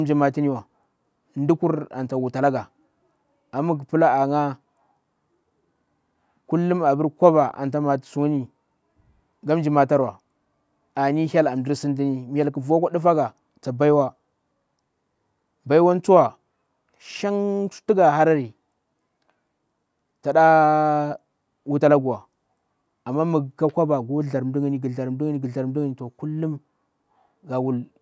namshji matuniwa mdu kur anta wutalgha. Amma mi ghupla aangha kullum koba anta matu sungni gam mshji matarwa. Ani hyel an mɗursintini, mi hyel khi voaka nɗu fagha ta baiwa. Baiwar tsuwa shang sutu ga harari la ɗa wutalagwa. Amma mighu ƙa koba ghu thzdjar mda ngni ghu thzdjar mda ngni kullum gawul.